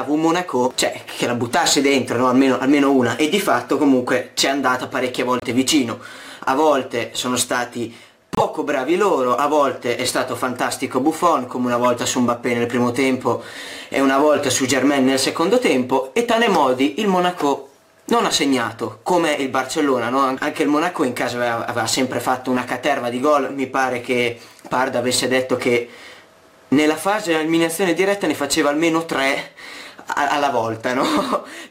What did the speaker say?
un Monaco cioè che la buttasse dentro no? almeno, almeno una e di fatto comunque ci è andata parecchie volte vicino a volte sono stati poco bravi loro a volte è stato fantastico Buffon come una volta su Mbappé nel primo tempo e una volta su Germain nel secondo tempo e tale modi il Monaco non ha segnato come il Barcellona no? anche il Monaco in casa aveva, aveva, sempre fatto una caterva di gol mi pare che Parda avesse detto che nella fase di eliminazione diretta ne faceva almeno tre alla volta no?